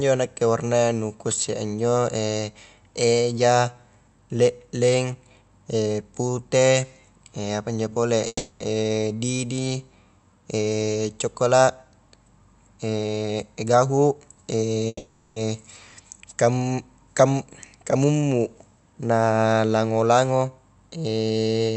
Injo nakke warna yang nu ku isse injo eja, le'leng, pute, apa injo pole didi, cokela', gahu, kam-kam kamummu, na lango-lango